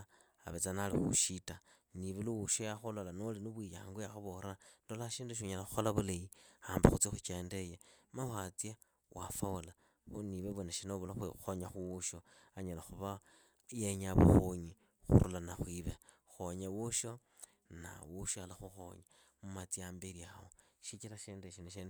avetsa naali khuushita. Niiwe lu woosho yakhulola nuuli na vuyangu yakhuvola. ndolaa shinduishi unyala khola vulahi hamba khutsi khuchendeiyi, ma waatsia waafaula. Khu niuwe vwana shina uvule khonyakhu woosho, anyala khuva yeenya vukhonyi khurulana khwive. Khonya woosho na woosho alakhukhonya mmatsia hambeliaho, shichira shinduishi ni shindu